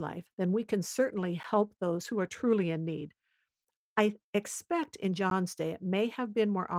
life, then we can certainly help those who are truly in need. I expect in John's day it may have been more